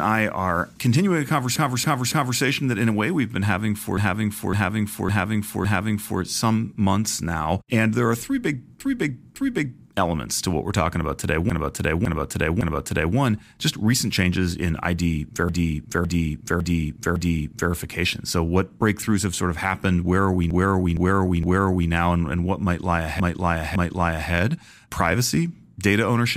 I are continuing a conversation that, in a way, we've been having for some months now. And there are three big elements to what we're talking about today. One, just recent changes in ID verification. So, what breakthroughs have sort of happened? Where are we now? And, and what might lie ahead? Privacy, data ownership,